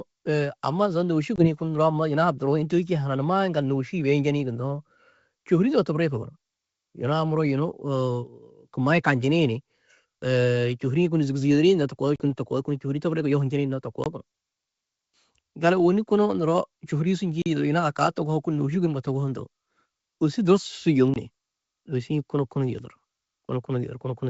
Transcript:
amma zo nôuši guniĩ kunu nuro amma yuna-ã duruú, yunu tohî čîĩ hananumãá yiŋɡaldu nôuši yibeyi njenĩ gunnoó čôhuri zaga toburîe koo gunú, yunu-ã muro yunu kumayi kanjini ni čôhuri-ĩ kunu zûgu zûgu yodirĩ noo to koo di kunu, to koo kunu čôhuri-ĩ toburîe koo yohu njenĩ noo to koo gunú. Gali ôwonni kunu nuro čôhuri-ĩ su njîidi yina a kaa toguhoo kunu nôuši gunumo toguhoo ndo ôbusu durusu yoŋ ni ôbusi-ĩ kunu kunu du yodur, kunu kunu kunu